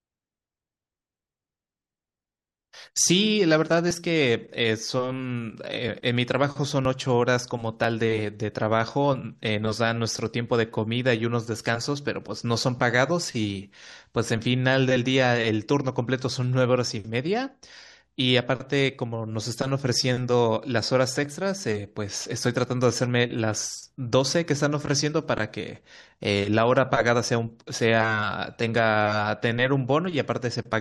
Sí, la verdad es que eh, son, eh, en mi trabajo son ocho horas como tal de, de trabajo, eh, nos dan nuestro tiempo de comida y unos descansos, pero pues no son pagados y pues en final del día el turno completo son nueve horas y media y aparte como nos están ofreciendo las horas extras, eh, pues estoy tratando de hacerme las doce que están ofreciendo para que eh, la hora pagada sea un, sea, tenga, tener un bono y aparte se pague